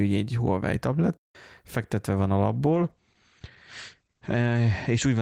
ugye egy Huawei tablet, fektetve van a labból, és úgy van